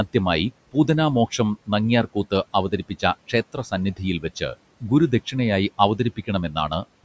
ആദ്യമായി പൂതനാമോക്ഷം നങ്യാർ കൂത്ത് അവതരിപ്പിച്ച ക്ഷേത്ര സന്നിധിയിൽ വച്ച് ഗുരുദക്ഷിണയായി അവതരിപ്പിക്കണമെന്നാണ്